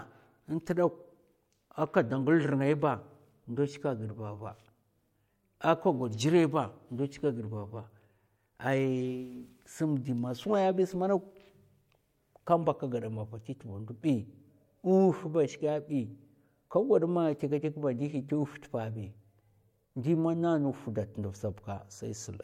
ntdok a kada ngul zlr ngaya vna ndo shika gid vava, a ka gwad gèri ba ndo chika gid vava, ai sm di man su ngaya bi sma dok ka mba ka gadama vati tva ndu bi, nwuf ba shiks bi, ka gwad ma tèkètèk ba ndihi tè wuf tpa bi, ndi mana wuf dad ndv sa bka sai sulèi.